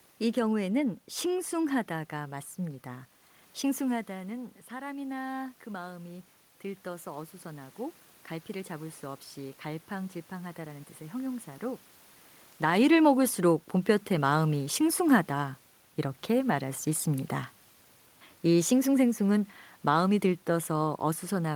이 경우에는 싱숭하다가 맞습니다. 싱숭하다는 사람이나 그 마음이 들떠서 어수선하고 갈피를 잡을 수 없이 갈팡질팡하다라는 뜻의 형용사로 나이를 먹을수록 본볕에 마음이 싱숭하다 이렇게 말할 수 있습니다. 이 싱숭생숭은 마음이 들떠서 어수선하고